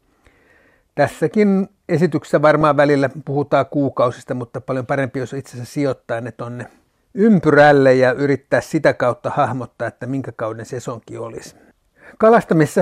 tässäkin esityksessä varmaan välillä puhutaan kuukausista, mutta paljon parempi, jos itse asiassa sijoittaa ne tonne ympyrälle ja yrittää sitä kautta hahmottaa, että minkä kauden sesonki olisi. Kalastamissahan